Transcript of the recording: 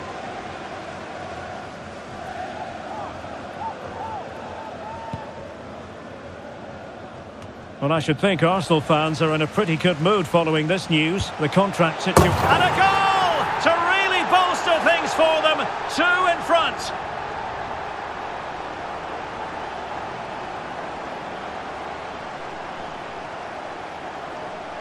Well, I should think Arsenal fans are in a pretty good mood following this news. The contract situation... And a goal! To really bolster things for them. Two in front.